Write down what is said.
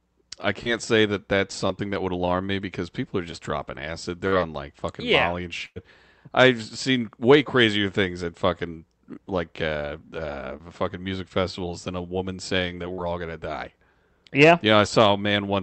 I can't say that that's something that would alarm me because people are just dropping acid. They're on like fucking yeah. Molly and shit. I've seen way crazier things at fucking like uh, uh, fucking music festivals than a woman saying that we're all gonna die. Yeah. Yeah, I saw a man once